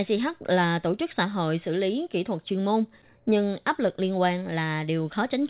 ICH là tổ chức xã hội xử lý kỹ thuật chuyên môn, nhưng áp lực liên quan là điều khó tránh